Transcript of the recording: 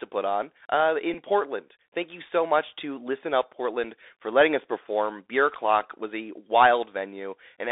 to put on uh, in Portland. Thank you so much to Listen Up Portland for letting us perform. Beer Clock was a wild venue, and